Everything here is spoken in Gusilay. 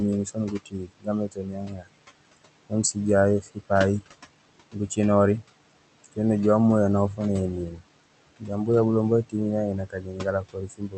gunini sén gutiyi gaamé to niyang yayu sén sijahi, sipahi, gucinori, té najuhé amuyéén aw fanayi énini. Jambi uyubulool imbi atiŋul yaaŋi nakajéni galakowi sén bugaan gagu gaan